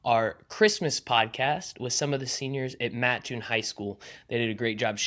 our Christmas podcast with some of the seniors at Mattoon High School. They did a great job